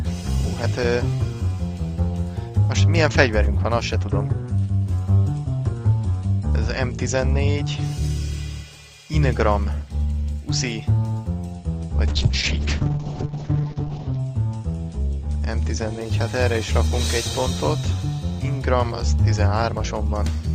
Hát... Ö... Most milyen fegyverünk van, azt se tudom. Ez M14... Inegram. Uzi. Vagy Sik. M14, hát erre is rakunk egy pontot. Ingram, az 13-ason van.